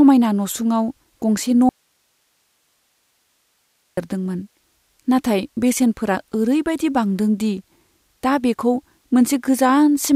समायना नसुङाव गंसे न' देरदोंमोन, नाथाय बेसेनफोरा ओरैबायदि बांदों दि दा बेखौ मोनसे गोजान सिमां